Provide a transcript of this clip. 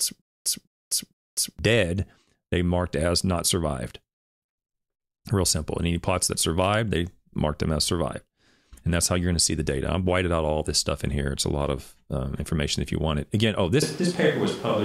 dead, they marked as not survived. Real simple. And any plots that survived, they marked them as survived, and that's how you're going to see the data. I've whited out all this stuff in here. It's a lot of um, information if you want it. Again, oh this this paper was published